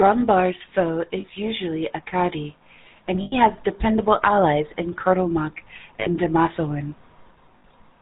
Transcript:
Grumbar's foe is usually Akadi, and has dependable allies in Kurtulmak and Dumathoin.